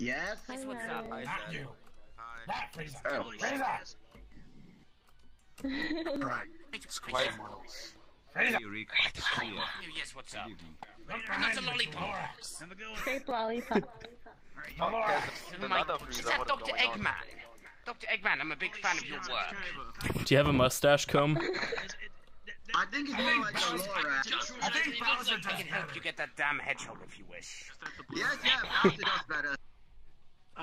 Yes? what's up. Not you. Hi. Not Frieza. Oh, Frieza! It's quite nice. Eureka. Yes, what's up? That's a lollipop. Grape lollipop. Except Dr. Eggman. Dr. Eggman, I'm a big fan of your work. Do you have a mustache comb? I think it's more like a I think Bowser does I can help you get that damn hedgehog if you wish. Yes, yeah, Bowser does better.